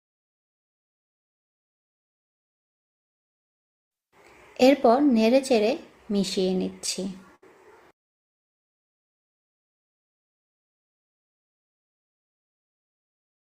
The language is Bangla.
এরপর নেড়ে চেড়ে মিশিয়ে নিচ্ছি